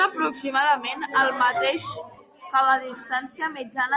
aproximadament el mateix que la distància mitjana